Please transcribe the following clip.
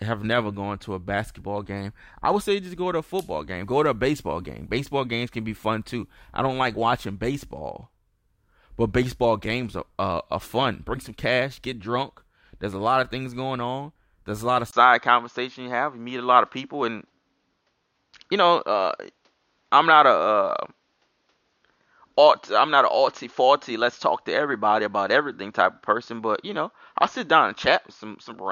have never gone to a basketball game. I would say just go to a football game, go to a baseball game. Baseball games can be fun too. I don't like watching baseball, but baseball games are, uh, are fun. Bring some cash, get drunk. There's a lot of things going on. There's a lot of side conversation you have. You meet a lot of people, and you know, uh, I'm not a. Uh, alt. I'm not an altsy faulty. Let's talk to everybody about everything type of person. But you know, I'll sit down and chat with some some